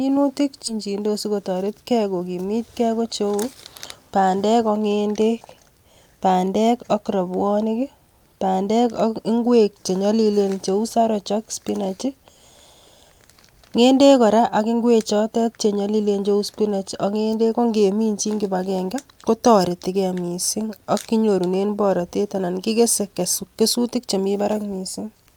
Minutik chekimjindos sikotoretkei kokimitkei ko cheu bandek ak ng'endek, bandek ak robwonik, bandek ak ngwek chenyolilen kou saroch spinach, ng'endek kora ak spinach kongeminjin kibagenge kotoreti kei missing ak kinyorunen borotet missing ak kekese rurutik chemi barak missing.